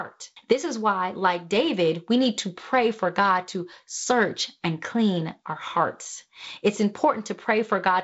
heart. This is why, like David, we need to pray for God to search and clean our hearts. It's important to pray for God